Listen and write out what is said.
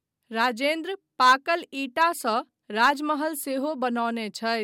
राजेन्द्र पाकल ईंटासँ राजमहल सेहो बनौने छथि।